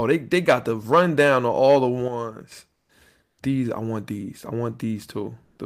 they they got the rundown on all the ones. These I want these. I want these too. The